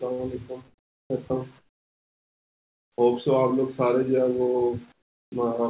वालेकुम कहता हूँ होप सो आप लोग सारे जो है वो